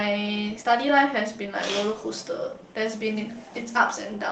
my study life has been like roller coaster there has been it its ups and